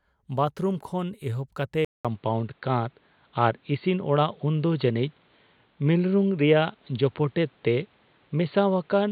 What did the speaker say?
bathroom ᱠᱷᱚᱱ ᱮᱦᱚᱵ ᱠᱟᱛᱮ ᱠᱚᱢᱯᱟᱣᱩᱱᱰ ᱠᱟᱸᱛ ᱟᱨ ᱤᱥᱤᱱ ᱚᱲᱟᱜ ᱩᱱᱫᱚ ᱡᱟᱹᱱᱤᱡᱽ ᱢᱤᱨᱞᱩᱝ ᱨᱮᱭᱟᱜ ᱡᱚᱯᱚᱴᱮᱛ ᱛᱮ ᱢᱮᱥᱟᱣᱟᱠᱟᱱ